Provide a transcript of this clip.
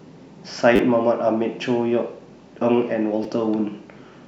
Syed Mohamed Ahmed Chor Yeok Eng and Walter Woon